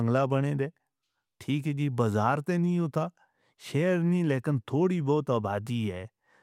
بنگلہ بنے دے۔ ٹھیک جی بازار تے نہیں ہوتا، شہر نہیں لیکن تھوڑی بوٹ آبادی ہے۔